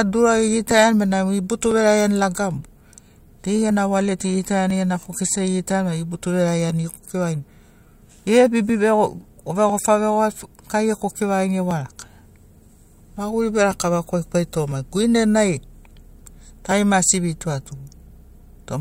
dura egitaiani bena ebutu verariani bena laga mogo dei gena waleti egitaiani gena fokese ai egitaiani bena ebutu verariani ekoki vagini ebibi vegof vegofavegofani kai ekoki vagini ewa rakani maguri berakava kwaikwai toma guinenai tarima asi evitoato toma